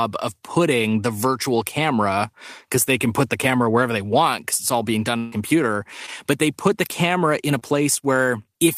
of putting the virtual camera because they can put the camera wherever they want because it's all being done on a computer, but they put the camera in a place where if